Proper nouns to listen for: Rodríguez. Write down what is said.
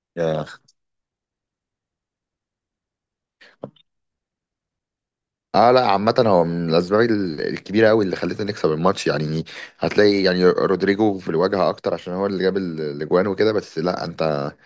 يا اه لا عامة هو من الأسباب ال- الكبيرة أوي اللي خلتنا نكسب الماتش يعني هتلاقي يعني رودريجو في الواجهة أكتر عشان هو اللي جاب ال- الأجوان وكده بس لا أنت